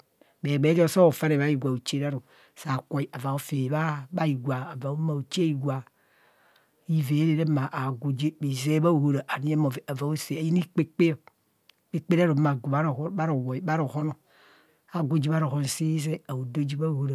egbee he egbee jo fane bha higwa ochaa re aru saa kwo avaa ofi bhai gwa avaa mao chaa igwa ivere re maa gu ji bhaohora ava aofi bhao ven eyina ikpekpe ikpekpe aru ma gu ji bha rowai bha rohon sii ze ma